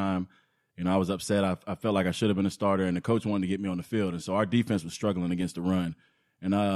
time. You know, I was upset. I, I felt like I should have been a starter, and the coach wanted to get me on the field. And so our defense was struggling against the run. And uh,